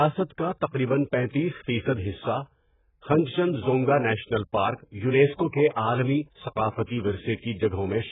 ریاست کا تقریباً پیتیس فیصد حصہ Khangchendzonga national park UNESCO کے عالمی ثقافتی ورثے کی جگہوں میں